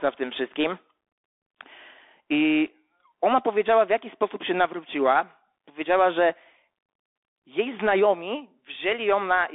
w tym wszystkim. I ona powiedziała, w jaki sposób się nawróciła. Powiedziała, że jej znajomi wzięli ją na